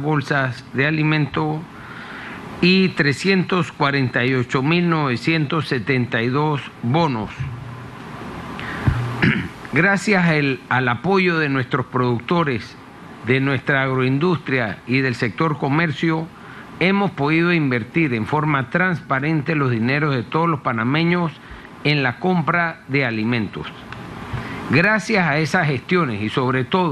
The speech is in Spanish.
bolsas de alimento y 348.972 bonos gracias al apoyo de nuestros productores, de nuestra agroindustria y del sector comercio, hemos podido invertir en forma transparente los dineros de todos los panameños en la compra de alimentos. Gracias a esas gestiones y sobre todo